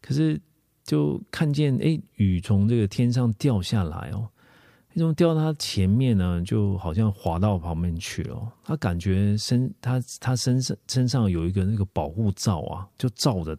可是就看见哎，雨从这个天上掉下来哦，什么掉到他前面呢，就好像滑到旁边去了。他感觉身他他身上身上有一个那个保护罩啊，就罩着